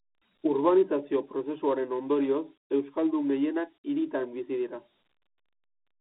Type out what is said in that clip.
Urbanizazio prozesuaren ondorioz, euskaldun gehienak hirietan bizi dira.